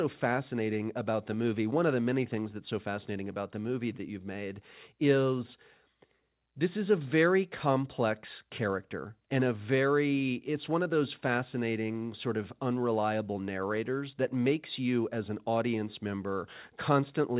fascinating about the movie, one of the many things that's so fascinating about the movie that you've made is this is a very complex character and a very, it's one of those fascinating, sort of unreliable narrators that makes you, as an audience member, constantly